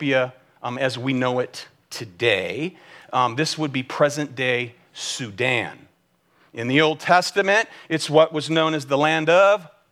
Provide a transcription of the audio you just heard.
um, as we know it today. Um, this would be present day Sudan. In the Old Testament, it's what was known as the land of